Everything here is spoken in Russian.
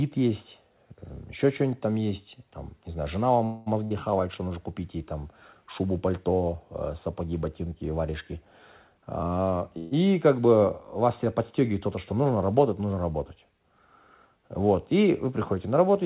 есть, Эм, еще что-нибудь там есть, там, не знаю, жена вам мозги хавает, что нужно купить ей там шубу, пальто, э, сапоги, ботинки, варежки. А, и как бы вас себя подстегивает то, что нужно работать, нужно работать. Вот, и вы приходите на работу,